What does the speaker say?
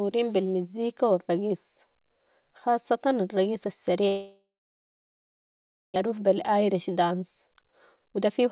مشهورين بالمزيكا و الرقيص، خاصة الرقيص السريع المعروف بي ال-irish dance و ده فيهو